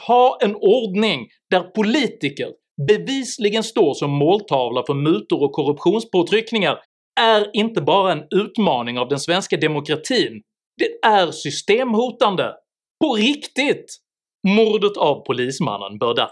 ha en ordning där politiker bevisligen står som måltavla för mutor och korruptionspåtryckningar är inte bara en utmaning av den svenska demokratin, det är systemhotande. På riktigt! Mordet av polismannen bör därför